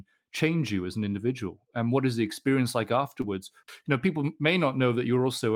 change you as an individual? And what is the experience like afterwards? You know, people may not know that you're also